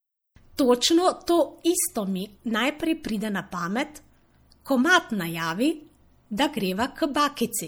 Točno to isto mi najprej pride na pamet, ko mat najavi, da greva k bakici.